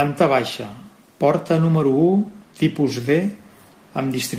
planta baixa, porta número u, tipus D, amb